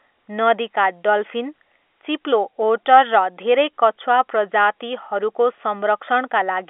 नदीका डल्फिन, चिप्लो ओटर र धेरै कछुवा प्रजातिहरूको संरक्षणका लागि